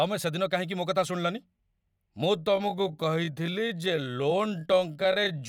ତମେ ସେଦିନ କାହିଁକି ମୋ କଥା ଶୁଣିଲନି? ମୁଁ ତମକୁ କହିଥିଲି ଯେ ଲୋନ୍ ଟଙ୍କାରେ